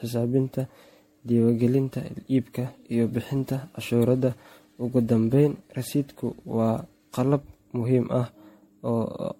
xisaabinta, diiwaangelinta iibka, iyo bixinta canshuurta. Ugu dambayn, rasiidhku waa qalab muhiim ah oo